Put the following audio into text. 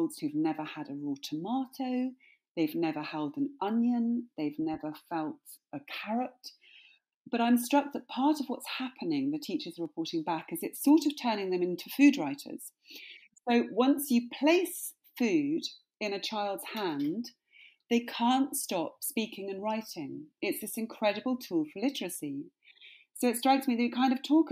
who've never had a raw tomato. They've never held an onion. They've never felt a carrot. But I'm struck that part of what's happening, the teachers are reporting back, is it's sort of turning them into food writers. So once you place food in a child's hand, they can't stop speaking and writing. It's this incredible tool for literacy. So it strikes me the kind of talk